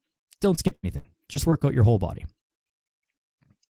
don't skip anything. Just work out your whole body.